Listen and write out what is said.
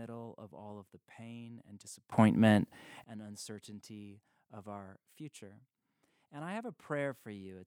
middle of all of the pain and disappointment and uncertainty of our future. And I have a prayer for you. It's